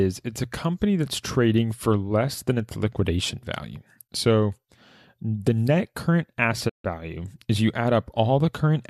is, it's a company that's trading for less than its liquidation value. So the net current asset value is you add up all the current